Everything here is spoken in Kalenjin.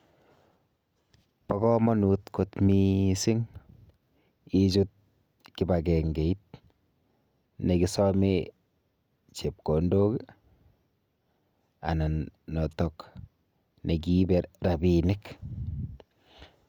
Po komonut kot miising ichut kipakengeit nekisome chepkondok anan notok nekiipe rapiiinik.